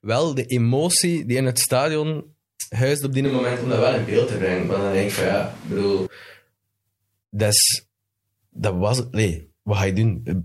wel de emotie die in het stadion huisde op die moment, om dat wel in beeld te brengen. Maar dan denk ik van ja, bedoel, dat, is, dat was... Nee, wat ga je doen?